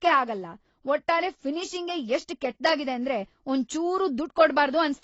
ಆಗಲ್ಲ, ಒಟ್ಟಾರೆ ಫಿನಿಷಿಂಗೇ ಎಷ್ಟ್ ಕೆಟ್ದಾಗಿದೆ‌ ಅಂದ್ರೆ ಒಂಚೂರೂ ದುಡ್ಡ್‌ ಕೊಡ್ಬಾರ್ದು